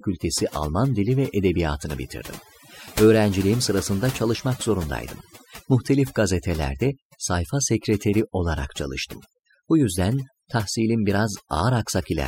Fakültesi Alman Dili ve Edebiyatı'nı bitirdim. Öğrenciliğim sırasında çalışmak zorundaydım. Muhtelif gazetelerde sayfa sekreteri olarak çalıştım. Bu yüzden tahsilim biraz ağır aksak